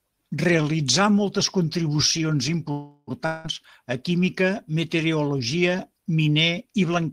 Realitzà moltes contribucions importants a química, meteorologia, miner i